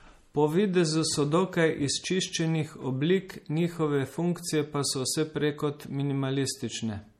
Po videzu so dokaj izčiščenih oblik, njihove funkcije pa so vse prej kot minimalistične.